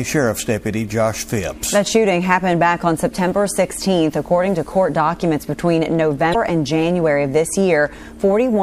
Sheriff's Deputy Josh Phipps. That shooting happened back on September 16th. According to court documents between November and January of this year, 41-year-old